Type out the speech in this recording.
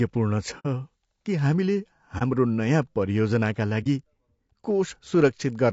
छ कि हामीले हाम्रो नयाँ परियोजनाका लागि कोष सुरक्षित